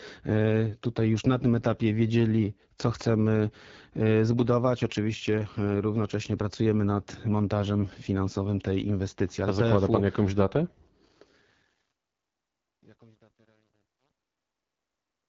e, tutaj już na tym etapie wiedzieli, co chcemy e, zbudować. Oczywiście e, równocześnie pracujemy nad montażem finansowym tej inwestycji. A zakłada pan jakąś datę? Jakąś datę realizacji? No myślę, że 5-6